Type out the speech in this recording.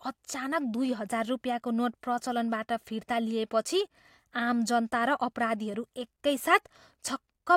अचानक दुई हजार रुपियाँको नोट प्रचलनबाट फिर्ता लिएपछि आम जनता र अपराधीहरू एकैसाथ छक्क